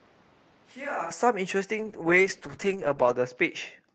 here are some interesting ways to think about the speech